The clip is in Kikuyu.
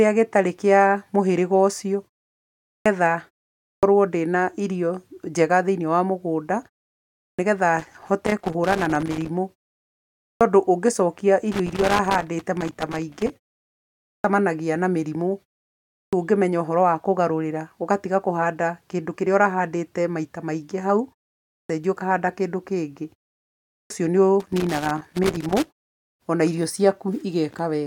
gĩtarĩ kĩa mũhĩrĩga ucio getha ngorwo ndĩna irio njega thĩ-inĩ wa mũgũnda, nĩ getha, hote kũhũrana na mĩrimũ, tondũ ũngĩcokia irio iria ũrahandĩte maita maingĩ, ũcemanagia na mĩrimũ, ũngĩmenya ũhoro wa kũgarurĩra, ũgatiga kũhanda kĩndũ kĩrĩa ũrahandĩte maita maingĩ hau, ũgacenjia ũkahanda kĩndũ kĩngĩ, ũcio nĩ ũninaga mĩrimũ, o na irio ciaku igeka